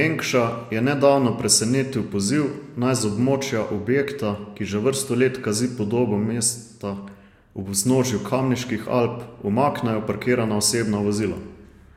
Mengša je nedavno presenetil poziv, naj z območja objekta, ki že vrsto let kazi podobo mesta ob vznožju Kamniških Alp, umaknejo parkirana osebna vozila.